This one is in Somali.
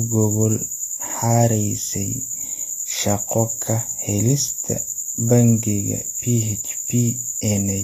gogol xaaraysay shaqo ka helista Bangiga PHP ee